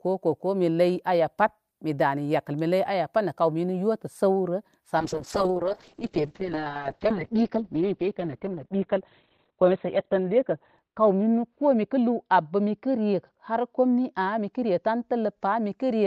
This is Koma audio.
ko ko mi lay aya pat, mida nə yakə mi ləy aya pat mi da nə yakəl, nə kaw minu yotə səwro, samsən səwro ipe me pen nə temlə ɓikəl mi bə mi pei pen nə temlə ɓikəl. Kaw minu ko mikə re har komni a, mikə re tantile pa